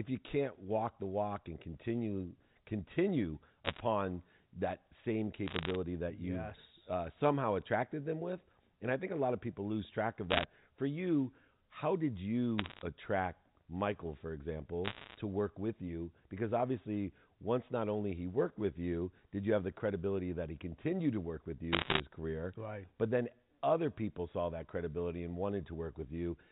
If you can't walk the walk and continue continue upon that same capability that you yes. uh, somehow attracted them with, and I think a lot of people lose track of that. For you, how did you attract Michael, for example, to work with you? Because obviously, once not only he worked with you, did you have the credibility that he continued to work with you for his career? Right. But then other people saw that credibility and wanted to work with you,